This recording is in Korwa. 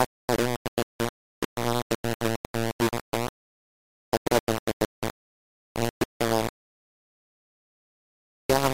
हट खड़े हो सकत हे नवा तकनीक मन के जिंदगी भी आऊ। खतरा बन सकत हे नैतिक सवाल क्या